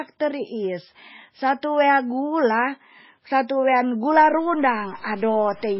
teriis satu wea gula. satu wean gula runda ng ado